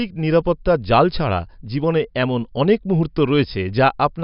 নিরাপত্তার জাল ছাড়া, জীবনে এমন অনেক মুহূর্ত রয়েছে যা আপনাকে